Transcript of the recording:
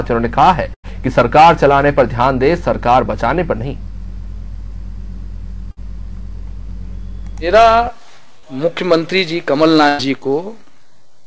उन्होंने कहा है कि सरकार चलाने पर ध्यान दे सरकार बचाने पर नहीं मेरा मुख्यमंत्री जी कमलनाथ जी को